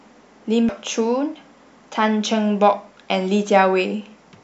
Ling Geok Choon Tan Cheng Bock and Li Jiawei